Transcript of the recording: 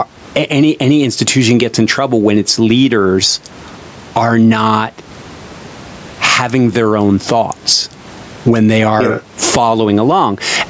our any any institution gets in trouble when its leaders are not having their own thoughts when they are yeah. following along.